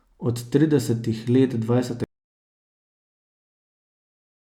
Od tridesetih let dvajsetega spremenila.